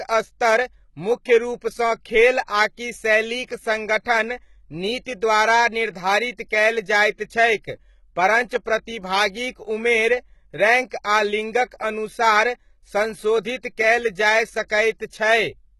स्तर मुख्य रूपसँ खेल आकि शैलीक सङ्गठन नीति द्वारा निर्धारित कयल जाइत छैक परञ्च प्रतिभागीक उमेर, रैङ्क आ लिङ्गक अनुसार संशोधित कयल जाय सकैत छै।